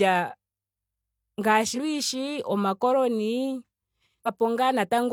ngaashi omalwishi. o macaroni. gwedhapo ngaa natango